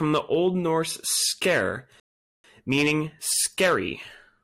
the Old Norse "sker" meaning skerry.